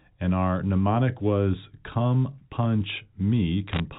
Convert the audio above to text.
and our mnemonic was Come Punch Me,